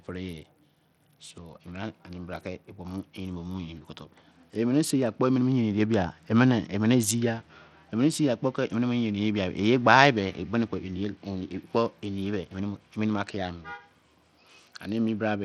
pere ye so ye ehn bra ke yenrin bo mine kpo for ye sa me kpo bie emene zia la gba de ekpo emiye keark ya ani emi bre